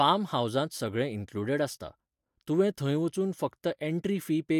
Farm हावजांत सगळें included आसता. तुवें थंय वचून फक्त एंट्री फी पे